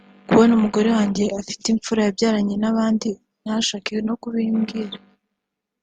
Kubona umugore wanjye afite imfura y’umuhungu yabyaranye n’abandi ntashake no kubimbwira